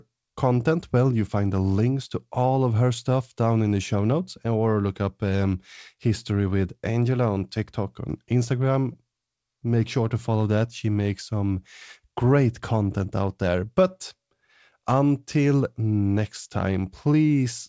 content, well, you find the links to all of her stuff down in the show notes or look up um, History with Angela on TikTok, on Instagram. Make sure to follow that. She makes some great content out there. But until next time, please